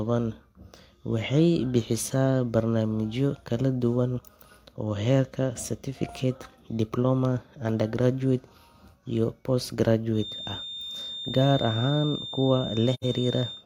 toban. Waxay bixisaa barnaamijyo kala duwan oo heerka certificate, diploma, undergraduate iyo postgraduate ah, gaar ahaan kuwa la xiriira